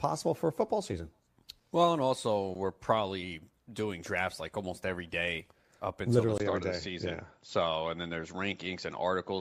possible for football season. Well, and also we're probably doing drafts like almost every day up until Literally the start of the season. Yeah. So, and then there's rankings and articles